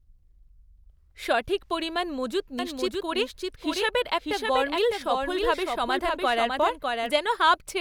সঠিক পরিমাণ মজুত নিশ্চিত করে, হিসেবের একটা গরমিল সফলভাবে সমাধান করার পর যেন হাঁফ